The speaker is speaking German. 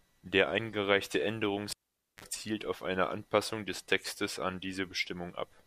Der eingereichte Änderungsantrag zielt auf eine Anpassung des Textes an diese Bestimmung ab.